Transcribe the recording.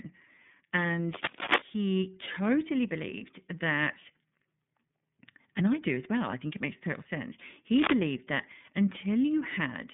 and he totally believed that and I do as well I think it makes total sense he believed that until you had